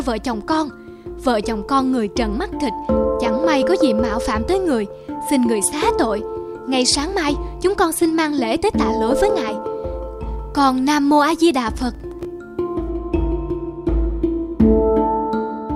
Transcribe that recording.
vợ chồng con Vợ chồng con người trần mắt thịt Chẳng may có gì mạo phạm tới người Xin người xá tội Ngày sáng mai chúng con xin mang lễ tới tạ lỗi với ngài Còn Nam Mô A Di Đà Phật